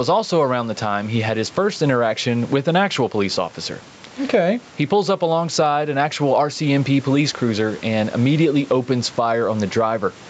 was also around the time he had his first interaction with an actual police officer. Okay. He pulls up alongside an actual RCMP police cruiser and immediately opens fire on the driver,